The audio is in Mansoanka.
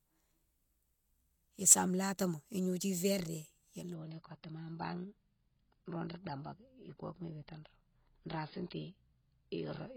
isalatama, ignodiou verdé yé younné ghounni, kotou ma banne nro ro dambake ikokouma witi nro, nra siti iroudou,